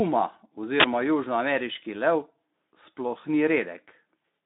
Puma oziroma južnoameriški lev sploh ni redek.